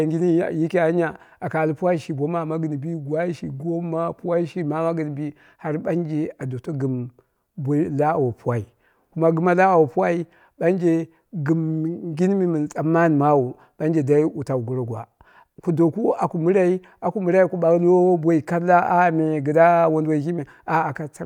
puwapuwangini yiki anya, aka al puwa shi bo ma gɨn bɨ, gwai shi gomma puwai shi ma gɨn bi har ɓanje a doto gɨm laawo puwai kuma she gɨmma laawo puwai ɓanje gɨmgin mɨ mɨn tsamani mawu ɓanje dai wu tawu goro gwa, ku doku aku mɨrai, aku mɨrai ku bagh lo boi kalla, me kɨdda wondu woi kimeu ah ka